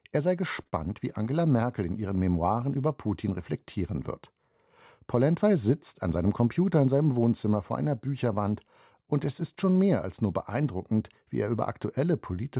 er sei gespannt, wie Angela Merkel in ihren Memoiren über Putin reflektieren wird. Paul Lendwey sitzt an seinem Computer in seinem Wohnzimmer vor einer Bücherwand und es ist schon mehr als nur beeindruckend, wie er über aktuelle politische